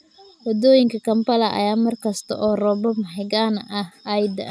Waddooyinka Kampala ayaa mar kasta oo roobab mahiigaan ah ay da'aan.